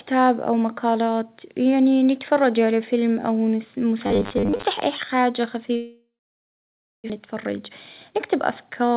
كتاب من تلفون إذا كان ما في